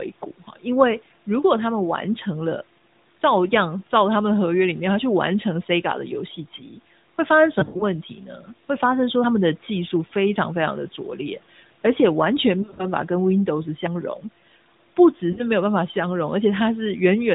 谷，哈，因为如果他们完成了。照样照他们合约里面，他去完成 Sega 的游戏机会发生什么问题呢？会发生说他们的技术非常非常的拙劣，而且完全没有办法跟 Windows 相容。不只没有办法相容，而且它是远远